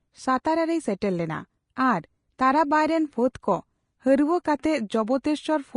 ᱥᱟᱛᱟᱨᱟ ᱨᱮᱭ ᱥᱮᱴᱮᱨ ᱞᱮᱱᱟ ᱟᱨ ᱛᱟᱨᱟᱵᱟᱭ ᱨᱮᱱ ᱯᱷᱟᱹᱫᱽ ᱠᱚ ᱦᱟᱹᱨᱣᱟᱹ ᱠᱟᱛᱮ ᱡᱚᱵᱽᱛᱮᱥᱥᱚᱨ